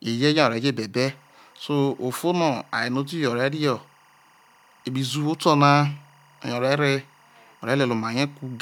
eye ne na re jo bebe so ofo no aye no dibo ere re ekpo izuwo oto na oye o re re o re letei oma ne